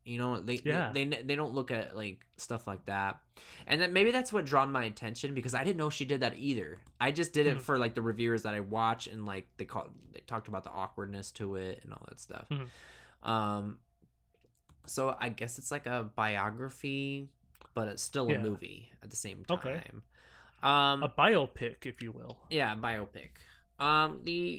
You know, they, yeah. they they they don't look at like stuff like that, and then maybe that's what drawn my attention because I didn't know she did that either. I just did mm-hmm. it for like the reviewers that I watch and like they call they talked about the awkwardness to it and all that stuff. Mm-hmm. Um, so I guess it's like a biography but it's still yeah. a movie at the same time. Okay. Um, a biopic, if you will. Yeah, biopic. Um, the